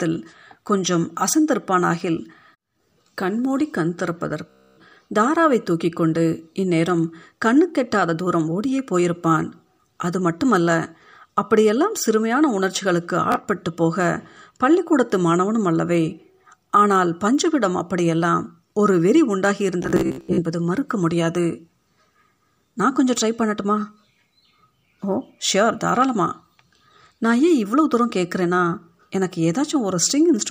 கொஞ்சம் அசந்திருப்பானாகில் கண்மூடி கண் திறப்பதற்குள் தாராவை தூக்கி கொண்டு இந்நேரம் கண்ணு கெட்டாத தூரம் ஓடியே போயிருப்பான் அது மட்டுமல்ல அப்படியெல்லாம் சிறுமையான உணர்ச்சிகளுக்கு ஆட்பட்டு போக பள்ளிக்கூடத்து மாணவனும் அல்லவே ஆனால் பஞ்சுவிடம் அப்படியெல்லாம் ஒரு வெறி உண்டாகியிருந்தது என்பது மறுக்க முடியாது நான் கொஞ்சம் ட்ரை பண்ணட்டுமா ஓ ஷியோர் தாராளமா நான் ஏன் இவ்வளோ தூரம் கேட்குறேன்னா எனக்கு ஏதாச்சும் ஒரு ஸ்ட்ரிங்